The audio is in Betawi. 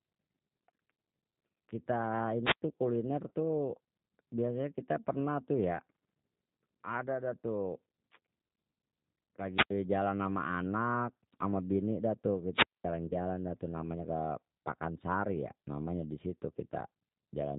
kita tu kuliner tu biasanya kita pernah tu ya ada dah tu lagi jalan ama anak ama bini dah tuh jalan- jalan dah tu namanya ke pakansari ya namanya disitu kita